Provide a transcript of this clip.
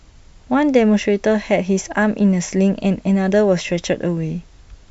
one demonstrator had his arm in A sling and another was stretchered away